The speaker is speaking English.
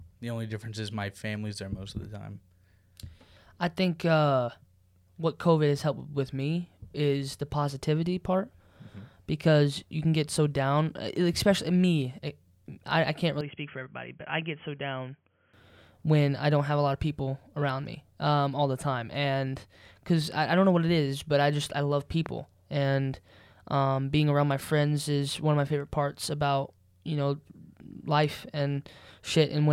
The only difference is my family's there most of the time. I think uh, what COVID has helped with me is the positivity part because you can get so down, uh, especially me. I, I can't really speak for everybody, but I get so down when I don't have a lot of people around me um, all the time. And because I, I, don't know what it is, but I just, I love people. And um, being around my friends is one of my favorite parts about, you know, life and shit. And when